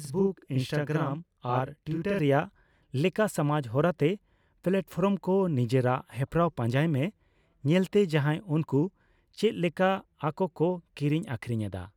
Facebook, Instagram ᱟᱨ Twitter ᱨᱮᱭᱟᱜ ᱞᱮᱠᱟ ᱥᱚᱢᱟᱡ ᱦᱚᱨᱟᱛᱮ ᱯᱮᱞᱟᱴᱯᱷᱚᱨᱚᱢ ᱠᱚ ᱱᱤᱡᱮᱨᱟᱜ ᱦᱮᱯᱨᱟᱣ ᱯᱟᱡᱟᱸᱭ ᱢᱮ, ᱧᱮᱞᱛᱮ ᱡᱟᱦᱟᱸᱭ ᱩᱱᱠᱩ ᱪᱮᱫᱞᱮᱠᱟ ᱟᱠᱚᱠᱚ ᱠᱤᱨᱤᱧᱼᱟᱠᱷᱨᱤᱧ ᱮᱫᱟ ᱾